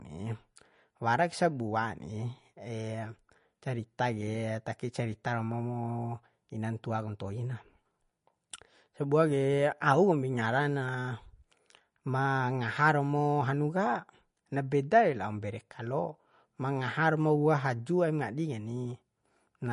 kuni warak sabua ni cerita ke taki cerita romo mo inan ntua kum ntoi na sabua ke au kombi ngara na ma ngaha romo hanu ka na beda lao mbere kalo ma ngaha romo wua hajju aim ngadi keni na